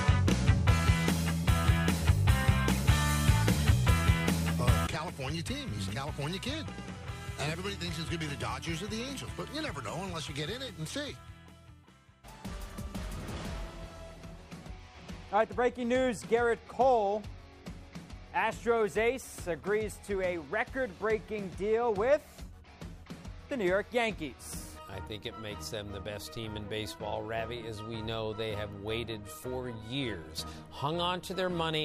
California team. He's a California kid. And everybody thinks it's going to be the Dodgers or the Angels, but you never know unless you get in it and see. All right, the breaking news Gerrit Cole Astros ace agrees to a record breaking deal with the New York Yankees. I think it makes them the best team in baseball. Ravi, as we know, they have waited for years, hung on to their money,